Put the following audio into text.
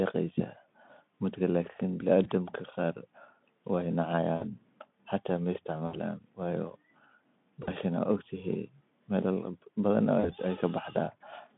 qeexaya mudugay laakiin bilaa adagga ka qaar way na cayaan xata meey isticmaalaan waayo bahashana ogtahay meelo badanaa ay ka baxdaa